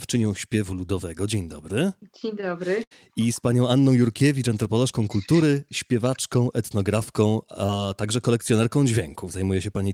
znawczynią śpiewu ludowego. Dzień dobry. Dzień dobry. I z panią Anną Jurkiewicz, antropolożką kultury, śpiewaczką, etnografką, a także kolekcjonerką dźwięków. Zajmuje się pani